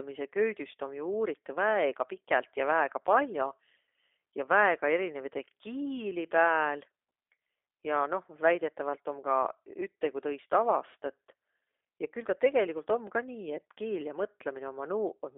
köüdüst om jo uurit väega pikält ja väega pall'o ja väega erinevide kiili pääl, ja noh, väidetävält om ka ütte ku tõist avastõt, ja külh taa tegeligult om ka nii, et kiil ja mõtlõminõ ommaq nuuq,